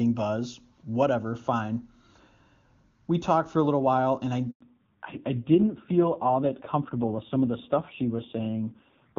buzz, whatever, fine. We talked for a little while and I I, I didn't feel all that comfortable with some of the stuff she was saying, but